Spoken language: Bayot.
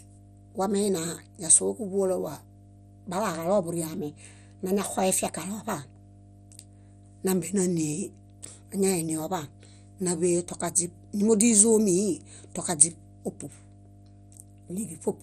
Wameina ñásooġuḃolawa, balaġaloḃuriame, nañaxoefiekaleoḃaan, námbenanee, máñaene oḃaan, náḃee tokaźib, móźizomii, tokaźib ópuṗ. Léġifopufihi